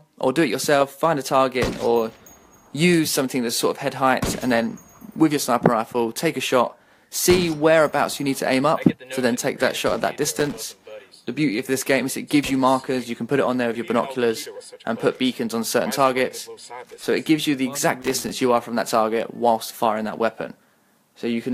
or do it yourself, find a target or use something that's sort of head height, and then with your sniper rifle, take a shot, see whereabouts you need to aim up to then take that shot at that distance. The beauty of this game is it gives you markers, you can put it on there with your binoculars and put beacons on certain targets. So it gives you the exact distance you are from that target whilst firing that weapon. So you can